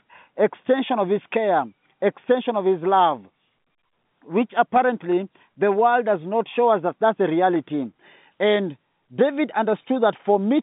extension of his care, extension of his love which apparently the world does not show us that that's the reality and david understood that for me